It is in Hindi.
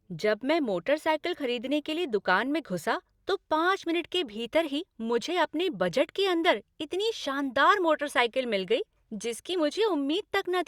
जब मैं मोटरसाइकिल खरीदने के लिए दुकान में घुसा तो पाँच मिनट के भीतर ही मुझे अपने बजट के अंदर इतनी शानदार मोटरसाइकिल मिल गई जिसकी मुझे उम्मीद तक न